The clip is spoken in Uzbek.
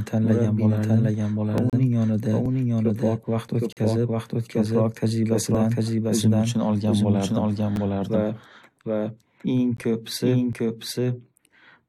murabbiyni tanlagan bo’lardim. Va uning yonida ko’proq vaqt o’tkazib, ko’proq tajribasidan o’zim uchun olgan bo’lardim. Va eng ko’pisi